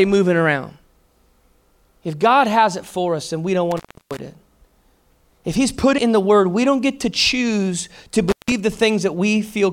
moving around. If God has it for us, then we don't it. If He's put in the Word, we don't get to choose to believe the things that we feel